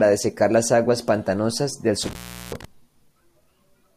desecar las aguas pantanosas del